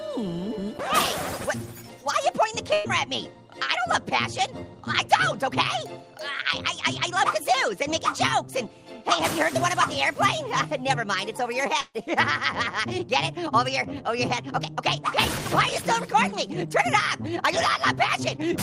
Mm. Hey, what, why are you pointing the camera at me? I don't love passion. I don't, okay? I, I, I, love kazoos and making jokes and, hey, have you heard the one about the airplane? Uh, never mind, it's over your head. Get it? Over your, over your head. Okay, okay, okay. Why are you still recording me? Turn it off. I do not love passion. Turn the